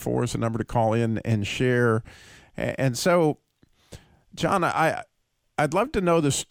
is the number to call in and share. And so, John, I, I'd love to know the